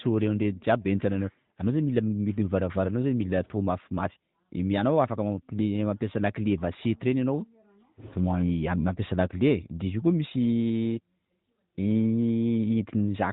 tsôrin-dreo jiaby enantananao, anao zany mila, mila hidin'ny varavarana anao zany atao mafimafy anao afaka, mampi- le; mampiasa lakile vachette reny anao, mampiasa lakile e! _x000D_ De izy io koa misy hidin'ny zaka